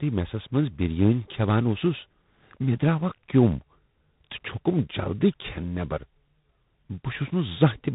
Masses منز بِریانی كھیوان اوسُس ، مے٘ دراو اكھ كِیو٘م تہ چھوكُم جلدی كھین نیبر ۔ بہٕ چھس نہٕ زانٛہہ تہ